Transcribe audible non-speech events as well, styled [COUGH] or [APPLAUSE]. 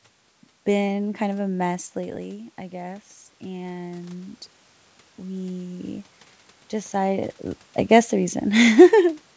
been kind of a mess lately, I guess. And we decided, I guess the reason [LAUGHS]